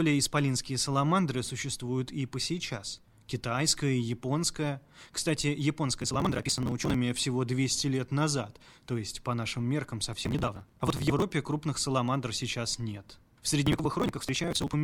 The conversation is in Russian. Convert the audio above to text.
более исполинские саламандры существуют и по сейчас. Китайская японская. Кстати, японская саламандра описана учеными всего 200 лет назад, то есть по нашим меркам совсем недавно. А вот в Европе крупных саламандр сейчас нет. В средневековых хрониках встречаются